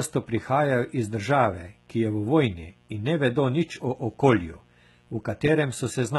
prihajajo iz države, ki je v vojni, in ne vedo nič o okolju, v katerem so se